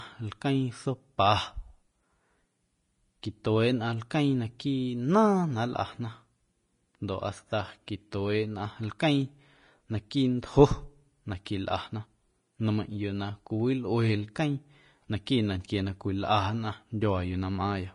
lqueeⁿ sopa, quitueeꞌ nnꞌaⁿ lqueeⁿ naquiiꞌ naaⁿ na nlꞌana ndoꞌ hasta quitueeꞌ nnꞌaⁿ lqueeⁿ naquiiꞌ ntjo na quilꞌana nmeiⁿꞌ yuu na quiwilꞌue lqueeⁿ naquiiꞌ nantquie na cwilꞌa nnꞌaⁿ ndyuaa yuu na mꞌaaⁿya.